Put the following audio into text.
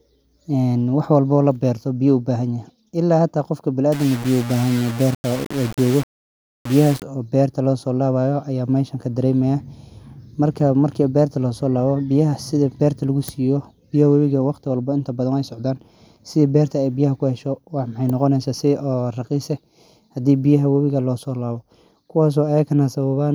biya laan manolanayan hata bila adanka